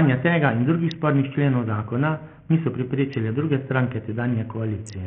tega in drugih spornih členov zakona niso preprečile druge stranke tedanje koalicije.